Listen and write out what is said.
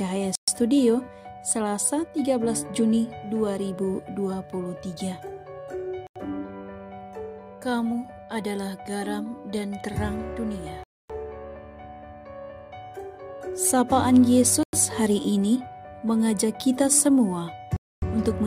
Cahaya Studio, Selasa 13 Juni 2023. Kamu adalah garam dan terang dunia. Sapaan Yesus hari ini mengajak kita semua untuk